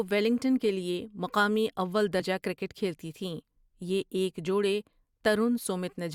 Wellington کے لیے مقامی اول درجہ کرکٹ کھیلتی تھیں یہ ایک جوڑے ترون سومیت